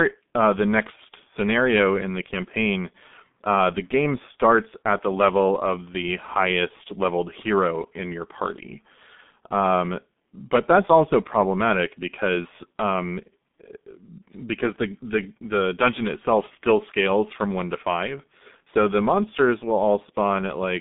uh, the next scenario in the campaign, uh, the game starts at the level of the highest leveled hero in your party. Um, but that's also problematic because um, because the the the dungeon itself still scales from 1 to 5. So the monsters will all spawn at like